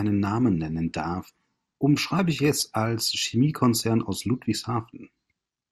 keine Namen nennen darf, umschreibe ich es als Chemiekonzern aus Ludwigshafen.